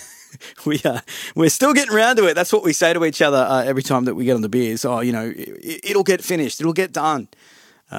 we are we're still getting round to it. That's what we say to each other uh, every time that we get on the beers. Oh, you know, it, will get finished. It'll get done.